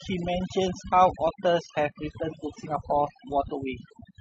he mentions how otters have returned to Singapore's waterways